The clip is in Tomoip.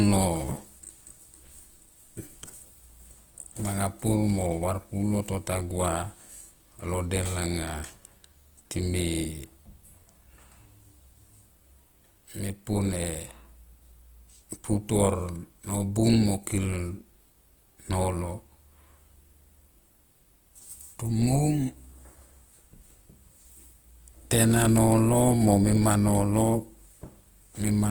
lo manga pur mo varpu tota gua alo del anga time me po ne putor nobung mo kil nolo. Tomung tena nolo mor mima nolo mima